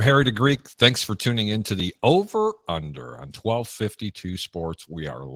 Harry the Greek. Thanks for tuning in to the Over Under on 1252 Sports. We are